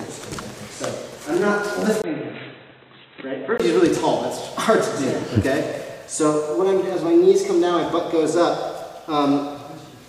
So I'm not lifting him. Right, he's really tall, that's hard to do, okay? So what I'm doing my knees come down, my butt goes up. Um,